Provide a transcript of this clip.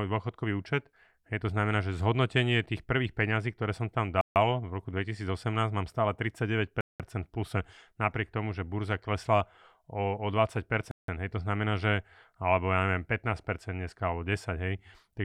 môj dôchodkový účet, je to znamená, že zhodnotenie tých prvých peňazí, ktoré som tam dal v roku 2018, mám stále 39% plus napriek tomu, že burza klesla o, o 20%, hej, to znamená, že, alebo ja neviem, 15% dneska, alebo 10, hej,